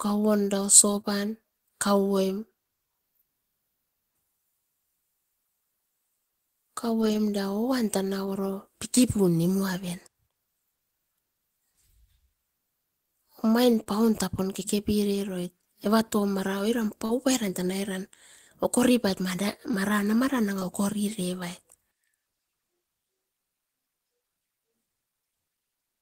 kauon de sopan kauoim, kauoimda oan tanau oro pikipum nimuaven. Omain paun tapu kekepireroit evatom mara oiram paupairan tanairan okoripait mam mara da nanga okorirevait